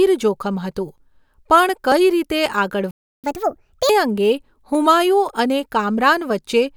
જોખમ હતું, પણ કઈ રીતે આગળ વધવું તે અંગે હુમાયુ અને કામરાન વચ્ચે